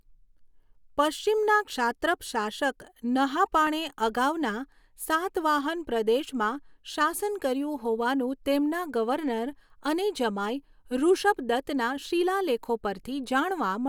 પશ્ચિમના ક્ષાત્રપ શાસક નહાપાણે અગાઉના સાતવાહન પ્રદેશમાં શાસન કર્યું હોવાનું તેમના ગવર્નર અને જમાઈ ઋષભદત્તના શિલાલેખો પરથી જાણવા